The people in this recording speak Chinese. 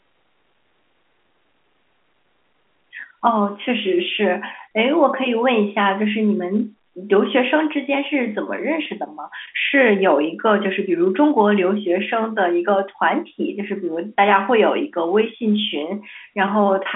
哦，确实是。哎，我可以问一下，就是你们留学生之间是怎么认识的吗？是有一个，就是比如中国留学生的一个团体，就是比如大家会有一个微信群，然后他